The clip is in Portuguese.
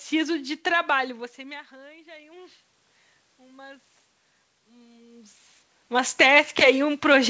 preciso de trabalho. Você me arranja aí um, umas, uns, umas tasks aí, um projeto